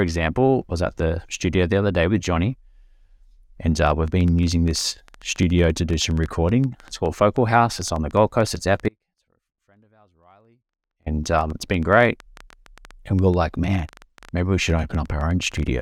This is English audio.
example, I was at the studio the other day with Johnny, and uh, we've been using this studio to do some recording. It's called Focal House. It's on the Gold Coast. It's epic. and um, it's been great. And we are like, man, maybe we should open up our own studio.